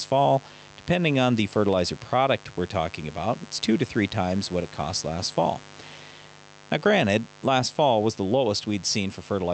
fall. Depending on the fertilizer product we're talking about, it's two to three times what it cost last fall. Now, granted, last fall was the lowest we'd seen for fertilizer